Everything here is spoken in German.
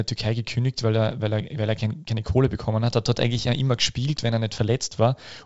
der Türkei gekündigt, weil er, weil er, weil er kein, keine Kohle bekommen hat. Hat dort eigentlich ja immer gespielt, wenn er nicht verletzt war.